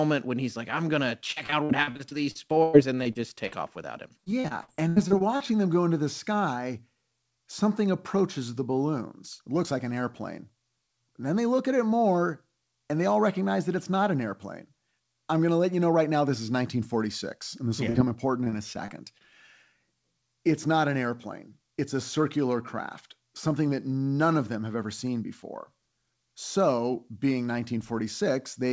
when he's like, I'm going to check out what happens to these spores. And they just take off without him. Yeah. And as they're watching them go into the sky, something approaches the balloons. It looks like an airplane. And then they look at it more and they all recognize that it's not an airplane. I'm going to let you know right now this is 1946, and this will yeah. become important in a second. It's not an airplane, it's a circular craft, something that none of them have ever seen before. So, being 1946, they